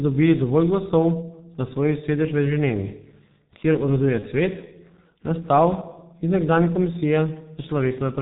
dobili dovolj glasov za svoj sedež v Ženevi, kjer uraduje svet, nastal iz nekdanje komisije za človekove